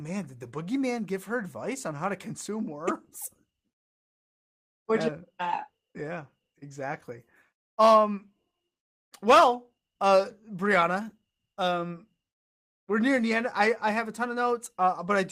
man, did the boogeyman give her advice on how to consume worms? where you uh, Yeah, exactly. Um, well, uh, Brianna, um, we're nearing the end. I, I have a ton of notes, uh, but I do